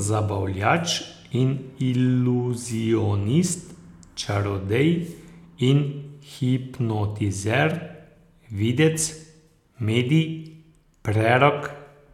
zabavljač in iluzionist, čarodej in hipnotizer, videc, medij, prerok